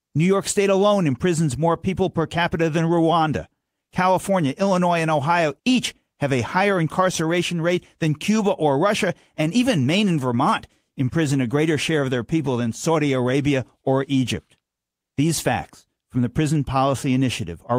New York State alone imprisons more people per capita than Rwanda. California, Illinois, and Ohio each have a higher incarceration rate than Cuba or Russia, and even Maine and Vermont imprison a greater share of their people than Saudi Arabia or Egypt. These facts, from the Prison Policy Initiative are